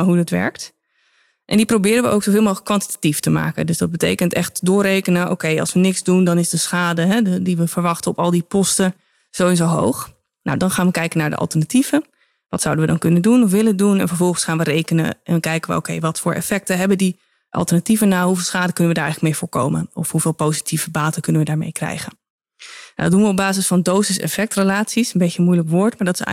hoe het werkt. En die proberen we ook zoveel mogelijk kwantitatief te maken. Dus dat betekent echt doorrekenen. Oké, als we niks doen, dan is de schade hè, die we verwachten op al die posten sowieso hoog. Nou, dan gaan we kijken naar de alternatieven. Wat zouden we dan kunnen doen of willen doen? En vervolgens gaan we rekenen en kijken we, oké, wat voor effecten hebben die alternatieven nou? Hoeveel schade kunnen we daar eigenlijk mee voorkomen? Of hoeveel positieve baten kunnen we daarmee krijgen? Nou, dat doen we op basis van dosis-effectrelaties. Een beetje een moeilijk woord, maar dat is